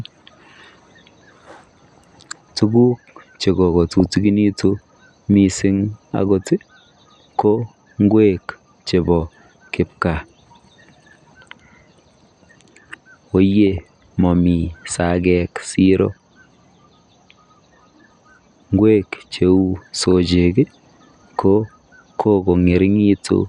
tuguuk che kotutukinituun missing akooot ko ngweek chebo kipkaa oyee mamii sakeek siroo ngweek che uu soseek ii ko kokongoringekituun